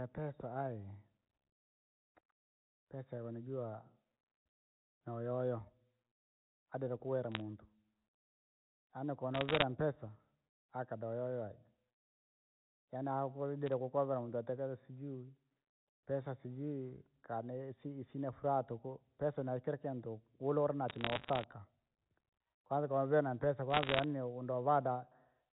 pesa ayi, pesaa unajua noo yoyo, adire kuwira muntu, yaani wavire na mpesa akaa do yoyo ayi. Yaani akudire kukovela muntu atekele sijui! Pesa sijui, kane isi- isina furaha tukuu, pesa nookira kintu, wuulola nachwe noosaka kwanza kaa viire nampesa kwanza yaani no- ndoo wahavaa,